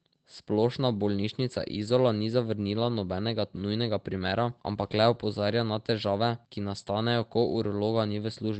Splošna bolnišnica Izola ni zavrnila nobenega nujnega primera, ampak le opozarja na težave, ki nastanejo, ko urologa ni v službi.